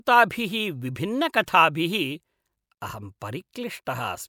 श्रुताभिः विभिन्नकथाभिः अहं परिक्लिष्टः अस्मि।